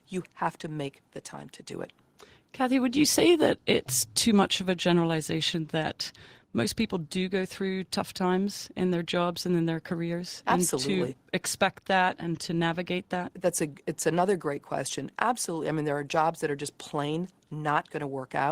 you have to make the time to do it. Cathie, would you say that it's too much of a generalization that most people do go through tough times in their jobs and in their careers? Absolutely. expect that and to navigate that? That's a it's another great question. Absolutely. I mean there are jobs that are just plain not going to work out.